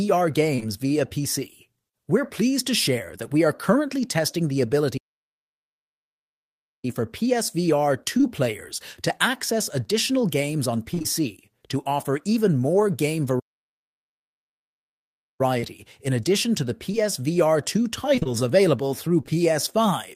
VR games via PC. We're pleased to share that we are currently testing the ability for PSVR 2 players to access additional games on PC to offer even more game variety in addition to the PSVR 2 titles available through PS5,